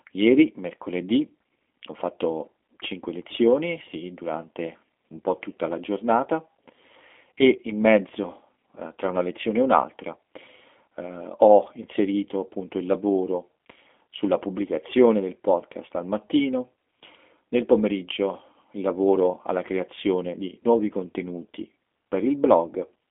Ieri, mercoledì, ho fatto 5 lezioni, sì, durante un po' tutta la giornata e in mezzo eh, tra una lezione e un'altra eh, ho inserito appunto il lavoro sulla pubblicazione del podcast al mattino, nel pomeriggio il lavoro alla creazione di nuovi contenuti per il blog